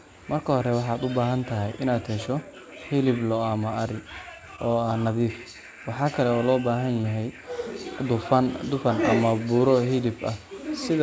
Marka hore waxaad u baahan tahay inaad hesho hilib lo’ ama ari ah oo nadiif ah. Waxa kale oo loo baahan yahay dufan ama buuro hilib ah, sida